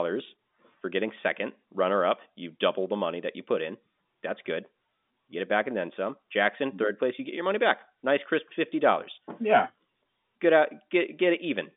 $100 for getting second, runner up. You double the money that you put in. That's good. You get it back and then some. Jackson, mm-hmm. third place, you get your money back. Nice crisp fifty dollars. Yeah. Good out uh, get get it even.